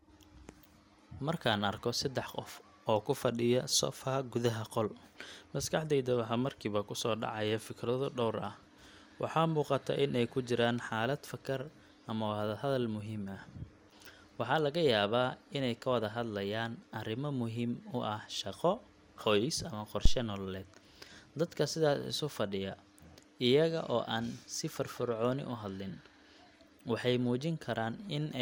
Markaan arko saddex qof oo ku fadhiya sofa gudaha qol, maskaxdayda waxa markiiba ku soo dhacaya fikrado dhowr ah. Waxaa muuqata in ay ku jiraan xaalad fakar ama wada hadal muhiim ah. Waxaa laga yaabaa inay ka wada hadlayaan arrin muhiim u ah shaqo, qoys, ama qorshe nololeed. Dadka sidaas isu fadhiya, iyaga oo aan si firfircoon u hadlin, waxay muujin karaan in